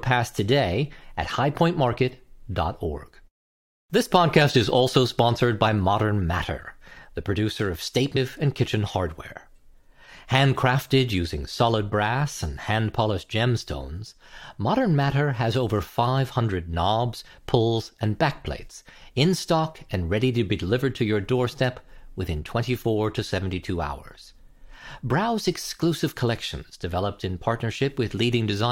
pass today at highpointmarket.org. This podcast is also sponsored by Modern Matter, the producer of statement decorative and kitchen hardware. Handcrafted using solid brass and hand polished gemstones, Modern Matter has over 500 knobs, pulls, and backplates in stock and ready to be delivered to your doorstep within 24 to 72 hours. Browse exclusive collections developed in partnership with leading